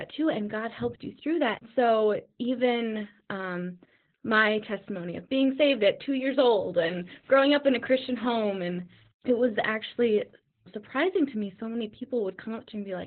that too. And God helped you through that. So even um, my testimony of being saved at two years old and growing up in a Christian home, and it was actually surprising to me. So many people would come up to me and be like,